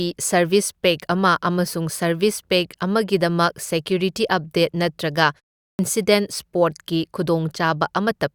service pack ꯑꯃ ꯑꯃꯁꯨꯡ service pack ꯑꯃꯒꯤꯗꯃꯛ ꯁꯦꯀ꯭ꯌꯨꯔꯤꯇꯤ ꯑꯞꯗꯦꯠ ꯅꯠꯇ꯭ꯔꯒ ꯏꯟꯁꯤꯗꯦꯟꯠ ꯁꯄꯣꯔꯠꯀꯤ ꯈꯨꯗꯣꯡ ꯆꯥꯕ ꯑꯃꯇ